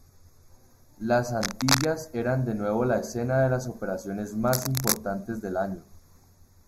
Las Antillas eran de nuevo la escena de las operaciones más importantes del año.